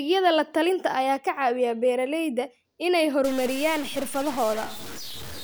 Adeegyada la-talinta ayaa ka caawiya beeralayda inay horumariyaan xirfadahooda.